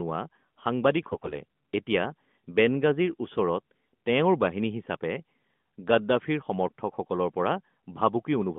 জনোৱা সাংবাদিকসকলে এতিয়া বেনগাজীৰ ওচৰত তেওঁৰ বাহিনী হিচাপে গাদ্দাফিৰ সমৰ্থকসকলৰ পৰা ভাবুকি